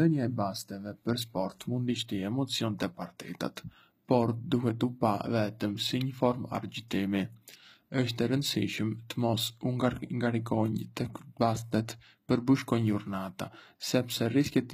Vënia e basteve për sport mund t’i shtojë emocion te partitat, por duhet u pa vetëm si një formë argëtimi. ësht e rëndësishme të mos u ngarikonj tek bastet për bushkônj jurnata, sepse rreziqet